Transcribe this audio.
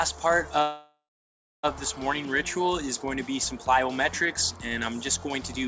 part of this morning ritual is going to be some plyometrics and I'm just going to do